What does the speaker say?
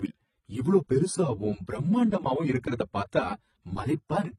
கோவில் இவ்ளோ பெருசாவும் பிரம்மாண்டமாவும் இருக்கறத பாத்தா மலைப்பா இருக்கு.